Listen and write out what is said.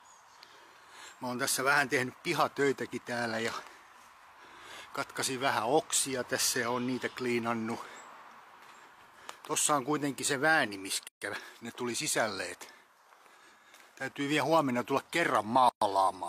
mä oon tässä vähän tehnyt pihatöitäkin täällä ja katkasin vähän oksia tässä ja on niitä kliinannut Tossa on kuitenkin se vääni, miskä ne tuli sisälle. Et täytyy vielä huomenna tulla kerran maalaamaan.